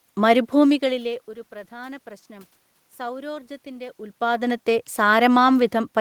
മരുഭൂമികളിലെ ഒരു പ്രധാനപ്രശ്നം സൗരോർജ്ജത്തിൻ്റെ ഉത്പാദനത്തെ സാരമാംവിധം